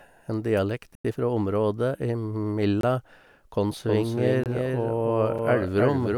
En dialekt ifra området imellom Kongsvinger og Elverum,